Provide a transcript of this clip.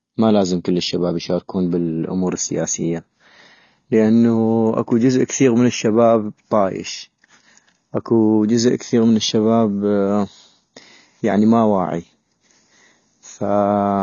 ما لازم كل الشباب يشاركون بالامور السياسية -لانو اكو جزء كبيغ من الشباب طايش - اكو جزء كثيغ من الشباب هم يعني ما واعي - فهذا